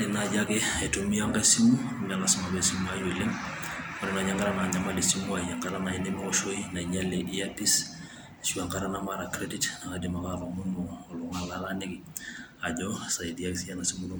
naaji ake atumia enkaisimu imelasima paa esimwai oleng',ore naaji enkata nang'iale asimuai oleng'enngata naaji nemeoshooi nang'iale earpiece ,aashu engata nemaata credit naa kaidim ake atomono oltung'ani lataaniki, ajo isadiaki siyie enasimu ino